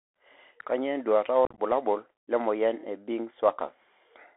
Kanyio enduata wobulabu lemoyian e Binswanger's?